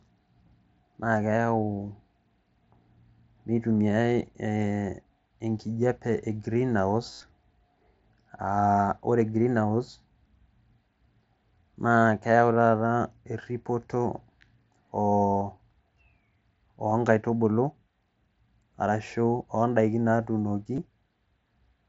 naa kayau mitumiyae enkijape e greenhouse ore greenhouse naa keyau taa eripoto oo nkaitubulu aashu oo ndaiki naatunaki